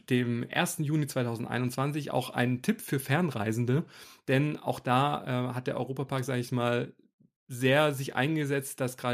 dem 1. Juni 2021 auch einen Tipp für Fernreisende, denn auch da äh, hat der Europapark, sage ich mal, sehr sich eingesetzt, dass gerade